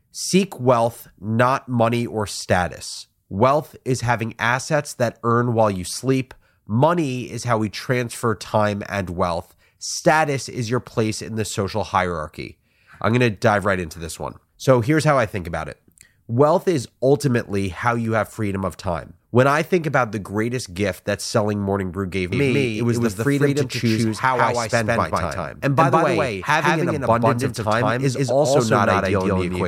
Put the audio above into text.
Seek wealth, not money or status. Wealth is having assets that earn while you sleep. Money is how we transfer time and wealth. Status is your place in the social hierarchy. I'm going to dive right into this one. So here's how I think about it wealth is ultimately how you have freedom of time. When I think about the greatest gift that selling Morning Brew gave me, it was the freedom to choose how I spend my time. And by the way, having an abundance of time is also not ideal in the